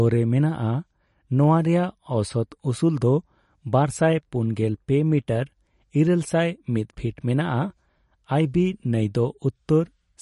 ᱫᱚ.ᱨᱮ ᱢᱮᱱᱟᱜᱼᱟ ᱾ ᱱᱚᱣᱟ ᱨᱮᱭᱟᱜ ᱚᱣᱥᱚᱛ ᱩᱥᱩᱞ ᱫᱚ ᱵᱟᱨᱥᱟᱭ ᱯᱩᱱᱜᱮᱞ ᱯᱮ ᱢᱤᱴᱚᱨ ᱤᱨᱟᱹᱞ ᱥᱟᱭ ᱢᱤ ᱯᱷᱤᱴ ᱢᱮᱱᱟᱜᱼᱟ ᱾ ᱟᱹᱵᱤ ᱱᱟᱹᱭ ᱫᱚ ᱩᱛᱚᱨ